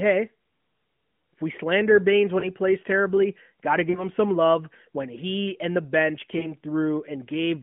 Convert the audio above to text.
hey, if we slander Baynes when plays terribly, got to give some love when he and the bench came through and gave